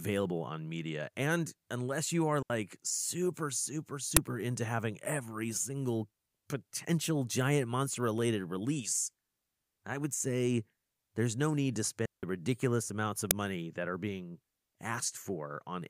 available on media. And unless you are like super, super, super into having every single potential giant monster related release, I would say there's no need to spend the ridiculous amounts of money that are being asked for on